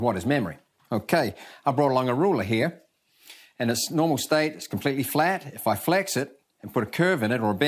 what is memory? Okay, I brought along a ruler here. In its normal state, it's completely flat. If I flex it and put a curve in it or a